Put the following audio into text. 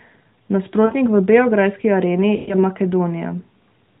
Nasprotnik v beograjski Areni Makedonija.